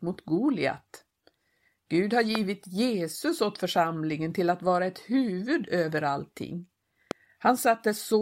mot Goliat. Gud har givit Jesus åt församlingen till att vara ett huvud över allting. Han satte